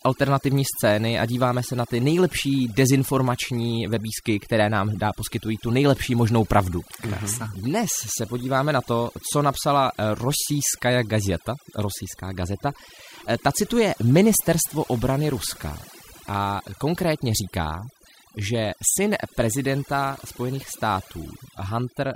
alternativní scény a díváme se na ty nejlepší dezinformační webísky, které nám dá poskytují tu nejlepší možnou pravdu. Klasa. Mhm. Dnes se podíváme na to, co napsala eh, Rosijská gazeta. Rosijská gazeta. Eh, ta cituje Ministerstvo obrany Ruska a konkrétně říká, že syn prezidenta Spojených států Hunter